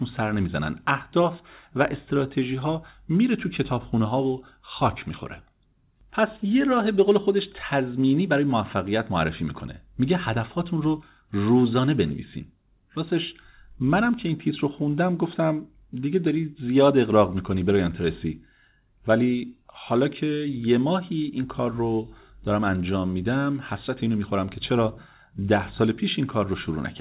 سر نمیزنن اهداف و استراتژی ها میره تو کتابخونه ها و خاک میخوره پس یه راه به قول خودش تضمینی برای موفقیت معرفی میکنه میگه هدفهاتون رو روزانه بنویسین راستش منم که این تیتر رو خوندم گفتم دیگه داری زیاد اقراق میکنی برای ترسی ولی حالا که یه ماهی این کار رو دارم انجام میدم حسرت اینو میخورم که چرا ده سال پیش این کار رو شروع